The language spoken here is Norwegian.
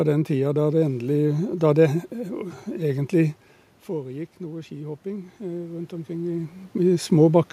den tida da det endelig da det egentlig foregikk noe skihopping rundt omkring i i små bakker